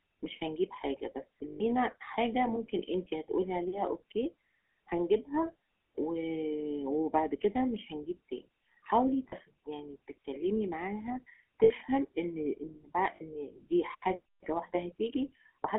مش هنجيب حاجه بس لينا حاجه ممكن انت هتقولي عليها اوكي هنجيبها و... وبعد كده مش هنجيب تاني حاولي تخ... يعني تتكلمي معاها تفهم ان ان بقى ان دي حاجه واحده هتيجي وحاجه